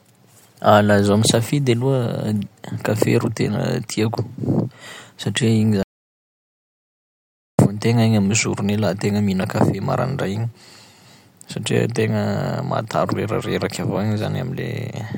Laha zaho misafidy aloha kafe ro tena tiako satria igny an-tegna igny amy journée laha an-tegna mihina kafe marandraigny, satria an-tegna mahataro rerareraky avao igny zany am'le